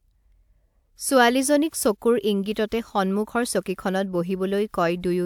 ছোৱালীজনীক চকুৰ ইঙ্গিততে সন্মুখৰ চকীখনত বহিবলৈ কয়